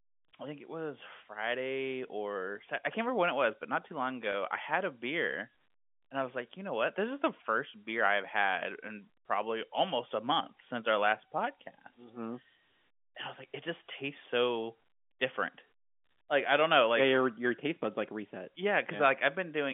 I think it was Friday or I can't remember when it was, but not too long ago, I had a beer and I was like, you know what? This is the first beer I've had in probably almost a month since our last podcast. Mm-hmm. And I was like, it just tastes so different. Like I don't know, like yeah, your your taste buds like reset. Yeah, because yeah. like I've been doing